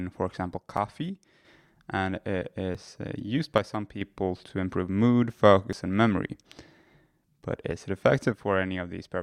for example, coffee, and it is uh, used by some people to improve mood, focus, and memory. But is it effective for any of these